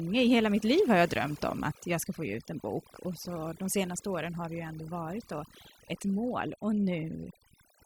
länge. I hela mitt liv har jag drömt om att jag ska få ut en bok. Och så de senaste åren har det ju ändå varit då ett mål. Och nu